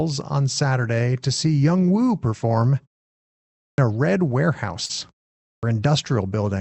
on Saturday to see Yung Wu perform a red warehouse or industrial building.